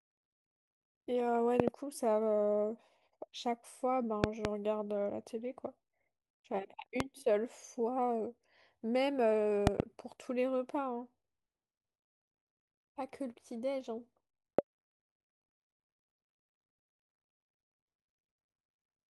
Et euh, ouais, du coup, ça, euh, chaque fois, ben, je regarde euh, la télé, quoi. J'avais pas une seule fois, euh, même euh, pour tous les repas, hein. Pas que le petit-déj, hein.